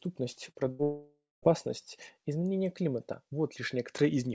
киберпреступность, продовольственная безопасность, изменение климата — вот лишь некоторые из